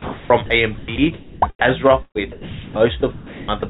from AMD and ASRock, which most of these